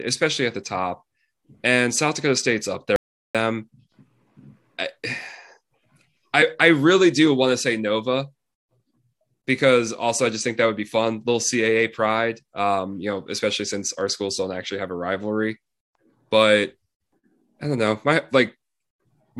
especially at the top, and South Dakota State's up there them. I I, I really do want to say Nova because also I just think that would be fun, little CAA pride. Um, you know, especially since our schools don't actually have a rivalry. But I don't know, my like